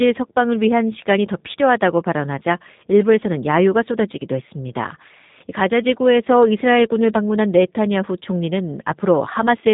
석방을 위한 시간이 더 필요하다고 발언하자 일부에서는 야유가 쏟아지기도 했습니다. 가자 지구에서 이스라엘군을 방문한 네타냐후 총리는 앞으로 하마스에